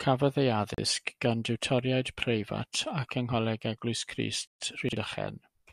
Cafodd ei addysg gan diwtoriaid preifat ac yng Ngholeg Eglwys Crist, Rhydychen.